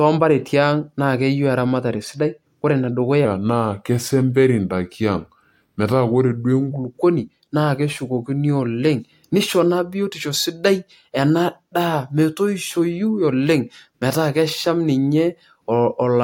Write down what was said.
impareti aang' naa keyou eramatare sidai. Ore ene dukuya naa kesemperi indaiki aang',etaa koree duo enkulukuoni naa keshukokino oleng', neisho naa biotisho sidai ena daa metoishoi oleng' metaa kesham ninye